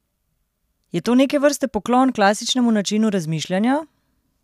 Je to neke vrste poklon klasičnemu načinu razmišljanja?